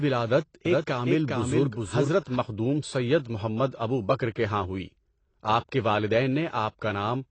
ولادت ایک کامل بزرگ حضرت مخدوم سیّد محمد ابو بکر کے ہاں ہوئی، آپ کے والدین نے آپ کا نام